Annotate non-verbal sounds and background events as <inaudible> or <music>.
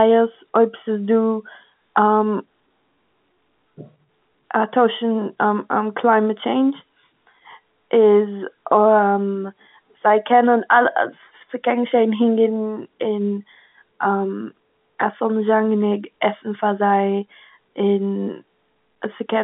חיות אויב ס'איז דא <hesitation> א טויש אין <hesitation> קליימעט טשעינדש איז <hesitation> זיי קענען אא <hesitation> ס'קען געשעהן הונגער'ן און <hesitation> אז ס'זאל נישט זיין גענוג עסן פאר זיי און... ס'קען